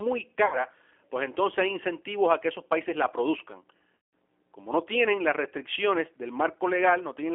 muy cara, pues entonces hay incentivos a que esos países la produzcan. Como no tienen las restricciones del marco legal, no tienen